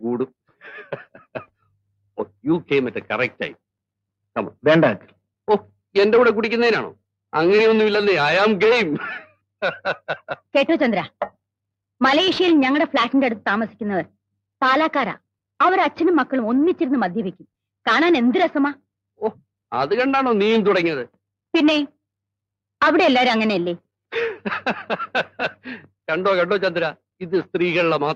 കൂടും യു കെയും മറ്റേ കറക്റ്റ് ആയി വേണ്ട ഓ എന്റെ കൂടെ കുടിക്കുന്നതിനാണോ അങ്ങനെയൊന്നുമില്ലെന്നേ ഐ ആം ഗെയിം കേട്ടോ ചന്ദ്ര മലേഷ്യയിൽ ഞങ്ങളുടെ ഫ്ലാറ്റിന്റെ അടുത്ത് താമസിക്കുന്നവർ പാലാക്കാരാ അവരച്ഛനും മക്കളും ഒന്നിച്ചിരുന്ന് മദ്യപിക്കും കാണാൻ എന്ത് രസമാ ഓ അത് കണ്ടാണോ നീയും തുടങ്ങിയത് പിന്നെ അവിടെ എല്ലാരും അങ്ങനെയല്ലേ കണ്ടോ കണ്ടോ ചന്ദ്ര ഇത് സ്ത്രീകളുടെ